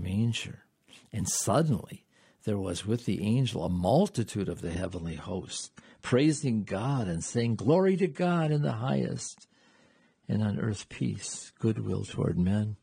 manger. And suddenly there was with the angel a multitude of the heavenly host, praising God and saying, Glory to God in the highest, and on earth peace, goodwill toward men.